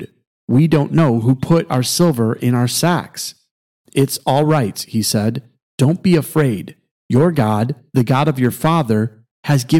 We don't know who put our silver in our sacks. It's all right, he said. Don't be afraid. Your God, the God of your father, has